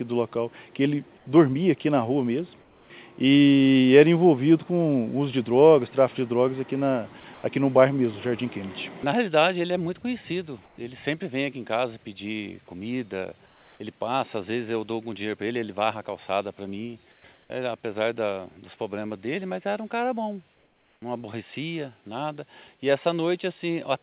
do local, que ele dormia aqui na rua mesmo e era envolvido com uso de drogas, tráfico de drogas aqui, na, aqui no bairro mesmo, Jardim Kennedy. Na realidade, ele é muito conhecido. Ele sempre vem aqui em casa pedir comida, ele passa, às vezes eu dou algum dinheiro para ele, ele varra a calçada para mim. Era, é, apesar da, dos problemas dele, mas era um cara bom. Não aborrecia, nada. E essa noite, assim, até